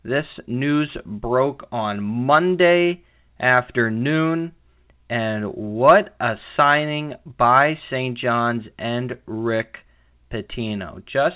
This news broke on Monday afternoon. And what a signing by St. John's and Rick Pitino. Just